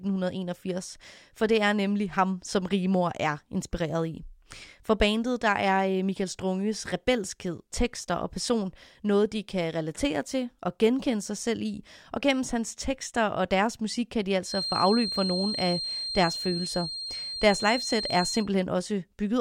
1981. For det er nemlig ham, som Rimor er inspireret i. For bandet der er øh, Michael Strunges rebelskhed, tekster og person noget, de kan relatere til og genkende sig selv i, og gennem hans tekster og deres musik kan de altså få afløb for nogle af deres følelser. Deres liveset er simpelthen også bygget